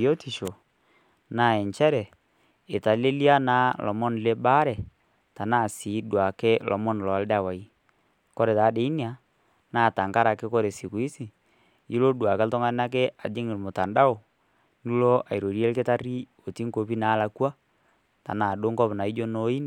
biotisho, naa enchere eitelelia naa ilomon le embaare, tanaa sii duo ake ilomon loo ildawai. Kore taa dei inia, naa tenkaraki ore siku hizi ilo duo ake oltungani ajing' olmutandao, nilo airorie olkitari otii inkwapi nalaakwa, tanaa duo enkop naijo noo